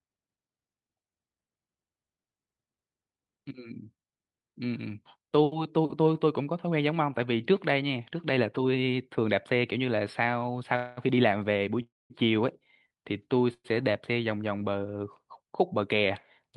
ừ, ừ. ừ. tôi tôi tôi tôi cũng có thói quen giống ông tại vì trước đây nha trước đây là tôi thường đạp xe kiểu như là sau sau đi làm về buổi chiều ấy thì tôi sẽ đạp xe vòng vòng bờ khúc bờ kè